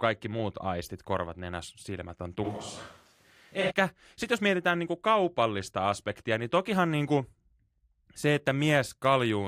kaikki muut aistit, korvat, nenä, silmät on tukossa. Ehkä, sitten jos mietitään niin kuin kaupallista aspektia, niin tokihan niin kuin se, että mies kaljuuntuu,